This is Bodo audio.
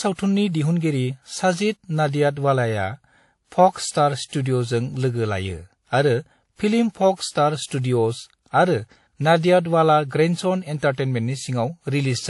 सावथुननि दिहुनगिरि साजिद नाडियाडवालाया फ'क्स स्टार स्टूडिअ'जों लोगो लायो आरो फिल्म फ'क्स स्टार स्टूडिअ'ज आरो नाडियाडवाला ग्रैंडसन एन्टारटेनमेन्टनि सिङाव रिलीज